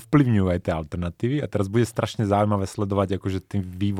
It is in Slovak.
ovplyvňujú aj tie alternatívy a teraz bude strašne zaujímavé sledovať akože ten vývoj